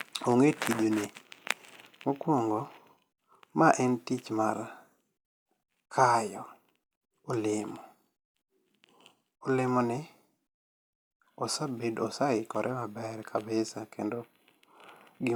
ong'e tijni. Mokwongo, ma en tich mar kayo olemo. Olemo ni osebedo ose ikore maber kabisa kendo